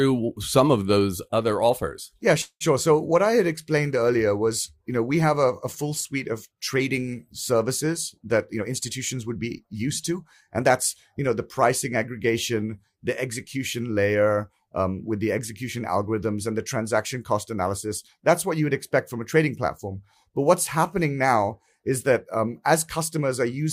through some of those other offers? Yeah, sure. So what I had explained earlier was, you know, we have a, a full suite of trading services that, you know, institutions would be used to. And that's, you know, the pricing aggregation, the execution layer, um, with the execution algorithms and the transaction cost analysis. That's what you would expect from a trading platform. But what's happening now is that um, as customers are using